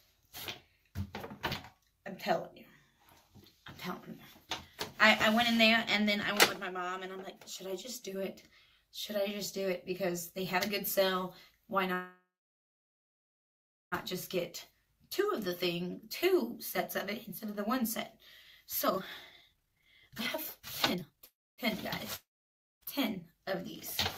I'm telling you. I'm telling you. I, I went in there and then I went with my mom and I'm like, should I just do it? should I just do it? Because they had a good sale. Why not just get two of the thing, two sets of it instead of the one set? So, I have 10, 10 guys, 10 of these